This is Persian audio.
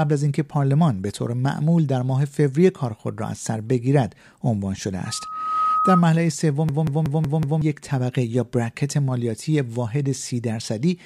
قبل از اینکه پارلمان به طور معمول در ماه فوریه کار خود را از سر بگیرد عنوان شده است در محله سوم یک طبقه یا برکت مالیاتی واحد سی درصدی